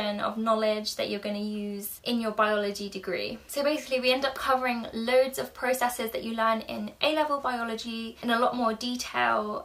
of knowledge that you're going to use in your biology degree. So basically, we end up covering loads of processes that you learn in A-level biology in a lot more detail.